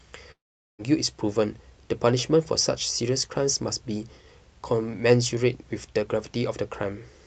guilt is proven the punishment for such serious crimes must be commensurate with the gravity of the crime